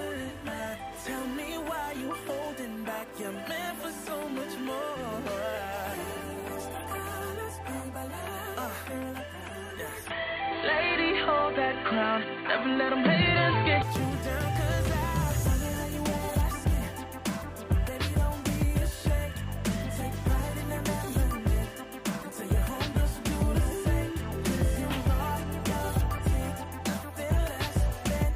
for so much more. Uh, yeah. Lady, hold that crown. Never let them hate us.